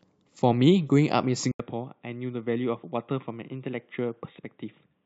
for me Growing Up in Singapore I knew the value of water from an intellectual perspective